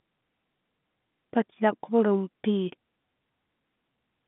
Bakira kuhura omupiira.